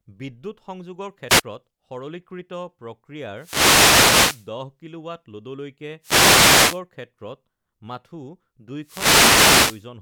বিদ্যুৎ সংযোগৰ ক্ষেত্ৰত সৰলীকৃত প্ৰক্ৰিয়াৰ প্ৰস্তাৱ ১০ কিঃৱাঃ ল'ডলৈকে সংযোগৰ ক্ষেত্ৰত মাথো ২ খন নথিৰ প্ৰয়োজন